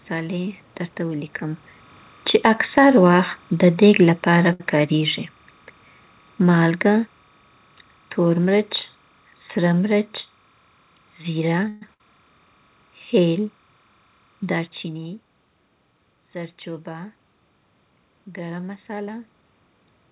مصالحې درته ولیکم چې اکثر وخت د دیګ لپاره کارېږي. مالګه، تور مرچ، سره مرچ، زیره، هیل، دارچیني، زردچوبه، ګرم مساله،